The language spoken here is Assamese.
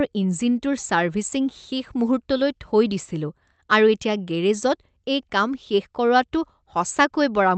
ইঞ্জিনটোৰ চাৰ্ভিছিং শেষ মুহূৰ্তলৈ থৈ দিছিলোঁ আৰু এতিয়া গেৰেজত এই কাম শেষ কৰোৱাটো সঁচাকৈ বৰ